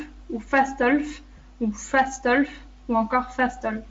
ou Falstolf, ou Ffastolf, ou encore Fastol.